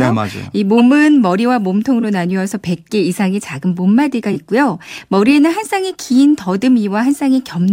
네, 맞아요. 이 몸은 머리와 몸통으로 나뉘어서 100개 이상의 작은 몸마디가 있고요. 머리에는 한 쌍의 긴 더듬이와 한 쌍의 겹눈이